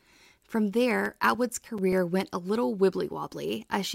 From there, Atwood's career went a little wibbly wobbly as she